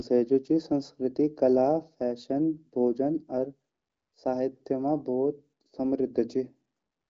जु सस्कृति ची उ कला, फैशन, भोजन अर साहित्य मा भोत समृद्ध ची